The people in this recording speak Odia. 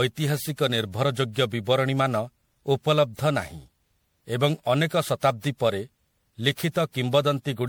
ଐତିହାସିକ ନିର୍ଭରଯୋଗ୍ୟ ବିବରଣୀମାନ ଉପଲବ୍ଧ ନାହିଁ ଏବଂ ଅନେକ ଶତାବ୍ଦୀ ପରେ ଲିଖିତ କିମ୍ବଦନ୍ତୀଗୁଡ଼ିକ